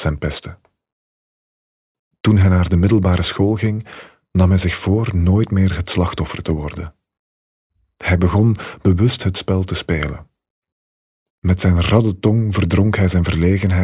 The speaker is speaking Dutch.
zijn pesten. Toen hij naar de middelbare school ging, nam hij zich voor nooit meer het slachtoffer te worden. Hij begon bewust het spel te spelen. Met zijn radde tong verdronk hij zijn verlegenheid